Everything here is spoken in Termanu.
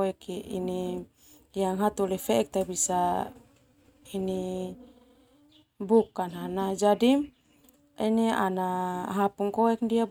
hataholi feek beti buka